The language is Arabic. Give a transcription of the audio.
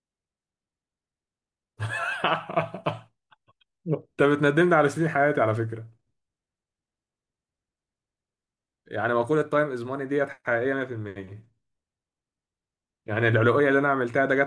انت بتندمني على سنين حياتي على فكرة يعني مقولة تايم از ماني ديت حقيقية 100% يعني العلوية اللي انا عملتها ده جت